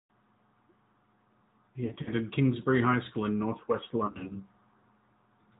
He attended Kingsbury High School in North West London.